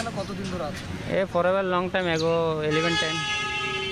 কতদিন ধরে long time ago eleven time